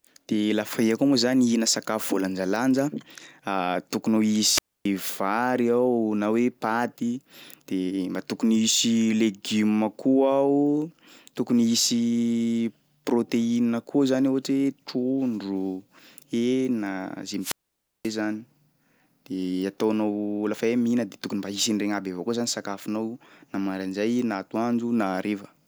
De lafa iha koa moa zany ihina sakafo voalanjalanja a, tokony ho hisy vary ao na hoe paty de mba tokony hisy legioma koa ao, tokony hisy prôteinina koa zany ao ohatry hoe trondro, hena, ze zany de ataonao lafa iha mihina de tokony mba hisy an'iregny avao koa zany sakafonao na maraindray na atoandro na hariva.